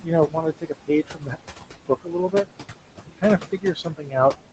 you know, wanted to take a page from that book a little bit and kind of figure something out